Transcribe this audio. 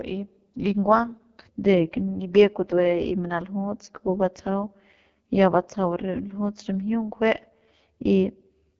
y nguang de ke nibie kutue y manaljuts kupu batsajau ya batsajau ljuts re mjiung ngujue y